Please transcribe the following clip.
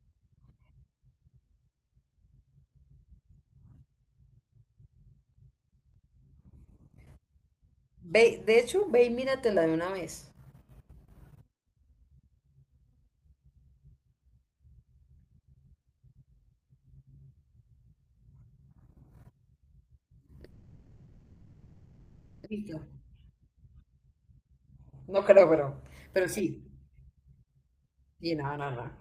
Ve, de hecho, ve y míratela de una vez. Listo. No creo, pero, pero sí. Sí, no, no, no.